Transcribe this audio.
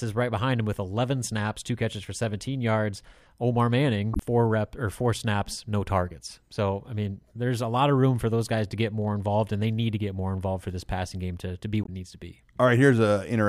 is right behind him with 11 snaps, two catches for 17 yards. Omar Manning, four rep or four snaps, no targets. So I mean, there's a lot of room for those guys to get more involved, and they need to get more involved for this passing game to to be needs to be. All right, here's an